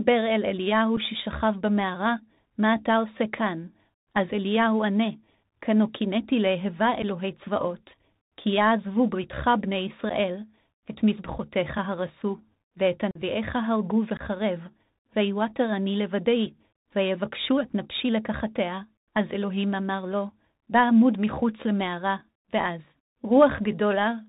דיבר אל אליהו ששכב במערה, מה אתה עושה כאן? אז אליהו ענה, כנו קינאתי לאהבה אלוהי צבאות, כי יעזבו בריתך בני ישראל, את מזבחותיך הרסו, ואת ענביאיך הרגו וחרב, ויועתר אני לבדי, ויבקשו את נפשי לקחתיה, אז אלוהים אמר לו, בא עמוד מחוץ למערה, ואז, רוח גדולה